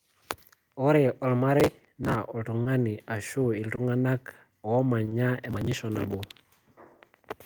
ore olmarei naa oltung`ani ashu iltunganak oomanya emanyisho nabo.